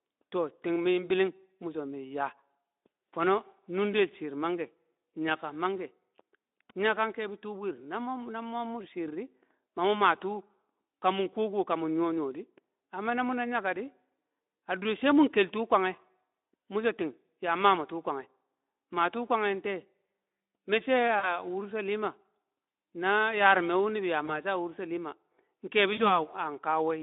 to, ti̱ng mi̱n bi̱li̱ng mi̱ so̱ mi̱n ya fo̱no̱ nu̱nde̱l shi̱i̱r manke̱, nyaka manke̱, nyaka nke̱bi̱ tu̱ bwi̱i̱r, na ma mu̱ di̱ shi̱i̱r di mamu ma tu̱u̱ ka mu̱n ku̱wo̱-ku̱wo̱ ka mu̱n nyu̱wo̱-nyu̱wo̱ di̱ amma na mo̱ na nyaka di̱ a du̱re̱ sai mu̱n ke̱ll tu̱ kwangke̱ mu̱ so̱ ti̱ng ya mo̱ tu̱u̱ kwangke̱ ma kwangke̱ tee, me̱cce̱ Wushalima na yari̱me̱ wu̱ ya ni̱bi̱ shi̱ a Wurselima nke̱bi̱ a nka we̱